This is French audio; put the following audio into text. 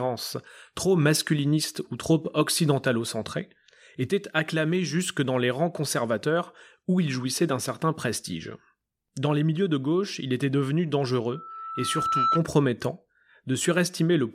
référence, trop masculiniste ou trop occidentalo étaient acclamées jusque dans les rangs conservateurs où ils jouissaient d'un certain prestige. Dans les milieux de gauche, il était devenu dangereux, et surtout compromettant, de surestimer le